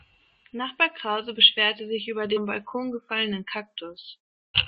Nachbar Krause beschwerte sich über den vom Balkon gefallenen Kaktus.